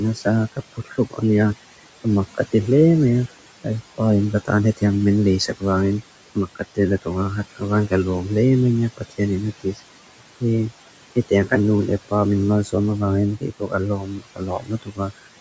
na sá ka putlúk ániya. Amá káti léi mea. Káti pá in báik minlei sákváin. Amá káti léi tó hátkáváin ka lóom. Léi mea, pati áni na tís. Héti áng kanu lepá minmá sóma váin. Kei pot ka lóom, ka lóom nu tó ká.